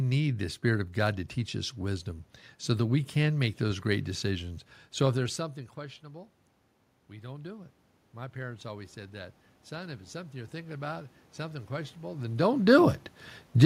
need the Spirit of God to teach us wisdom so that we can make those great decisions. So if there's something questionable, we don't do it. My parents always said that. Son, if it's something you're thinking about, something questionable, then don't do it.